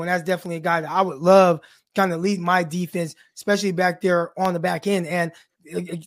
And that's definitely a guy that I would love kind of lead my defense, especially back there on the back end. And a, eh, a eh,